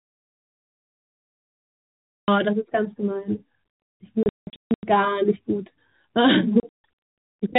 Aber das ist ganz gemein. Ich bin mit Hauptstädten gar nicht gut. Ich